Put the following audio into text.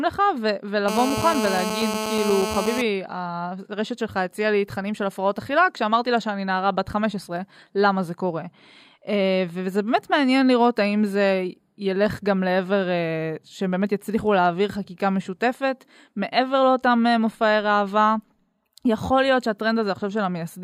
לך, ו- ולבוא מוכן ולהגיד כאילו, חביבי, הרשת שלך הציעה לי תכנים של הפרעות אכילה, כשאמרתי לה שאני נערה בת 15, למה זה קורה? אה, וזה באמת מעניין לראות האם זה ילך גם לעבר, אה, שבאמת יצליחו להעביר חקיקה משותפת, מעבר לאותם מופעי ראווה. יכול להיות שהטרנד הזה עכשיו של המייסדים